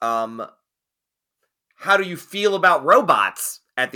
um how do you feel about robots at the